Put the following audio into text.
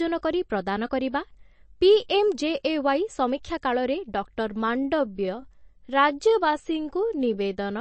ଆୟୋଜନ କରି ପ୍ରଦାନ କରିବା । ପି.ଏମ୍‌.ଜେ.ଏ.ୱାଇ. ସମୀକ୍ଷା କାଳରେ ଡକ୍ଟର ମାଣ୍ଡବ୍ୟ ରାଜ୍ୟବାସୀଙ୍କୁ ନିବେଦନ